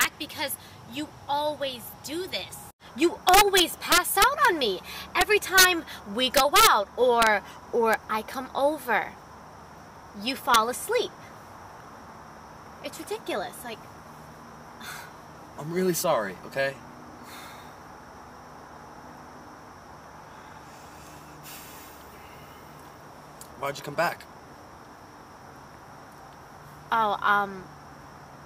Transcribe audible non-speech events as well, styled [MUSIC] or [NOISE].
because you always do this. You always pass out on me every time we go out or or I come over. You fall asleep. It's ridiculous. Like [SIGHS] I'm really sorry, okay? Why'd you come back? Oh, um,